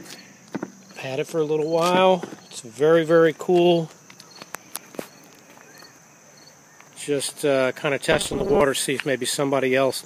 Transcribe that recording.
Had it for a little while. It's very, very cool. Just uh, kind of testing the water to see if maybe somebody else